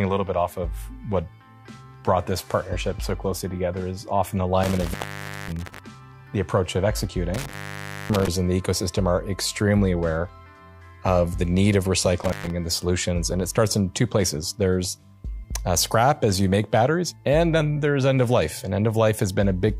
a little bit off of what brought this partnership so closely together is often alignment the approach of executing. in the ecosystem are extremely aware of the need of recycling and the solutions, and it starts in two places. There's uh, scrap as you make batteries, and then there's end of life. And end of life has been a big